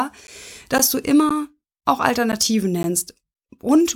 dass du immer auch Alternativen nennst und